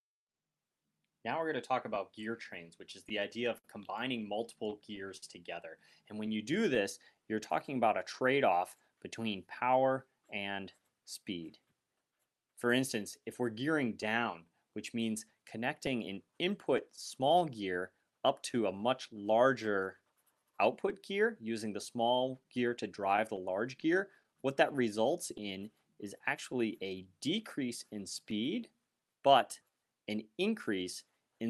Now we're going to talk about gear trains, which is the idea of combining multiple gears together. And when you do this, you're talking about a trade-off between power and speed. For instance, if we're gearing down, which means connecting an input small gear up to a much larger output gear, using the small gear to drive the large gear, what that results in is actually a decrease in speed, but an increase in